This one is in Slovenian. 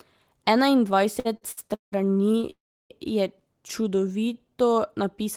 Enaindvajset strani je, čudovito napisanih,